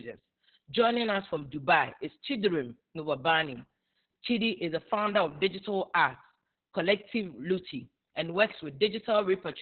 treasures. Joining us from Dubai is Chidrim Nwaubani. Chidi is the founder of Digital Arts Collective Looty and works with digital